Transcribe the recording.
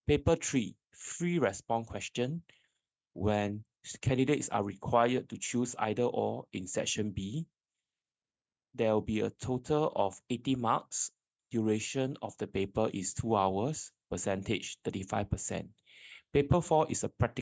Paper 3, free response question. When candidates are required to choose either or in section B, there will be a total of 80 marks. Duration of the paper is 2 hours, percentage 35%. Paper 4 is a practical